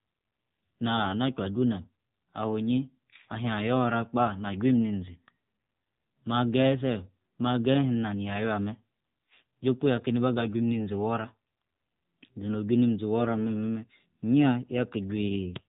na ajie ajunu awuyi ahin oyor ora kpa na jim ni-zi ma geyi set ma geyi ina nia yawie ane jopuya keni ba-ga jim nizi wora zi-no ojim nizi wora ame iyi-yah yaki